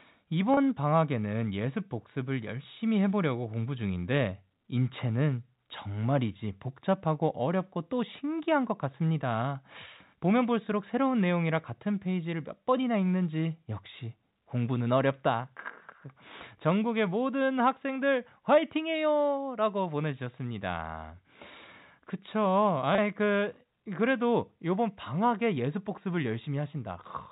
이번 방학에는 예습 복습을 열심히 해보려고 공부 중인데 인체는 정말이지 복잡하고 어렵고 또 신기한 것 같습니다. 보면 볼수록 새로운 내용이라 같은 페이지를 몇 번이나 읽는지 역시 공부는 어렵다. 전국의 모든 학생들 화이팅해요! 라고 보내주셨습니다. 그쵸. 아이, 그, 그래도 요번 방학에 예습 복습을 열심히 하신다.